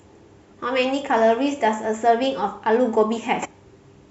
how many calories does a serving of Alu Gobi have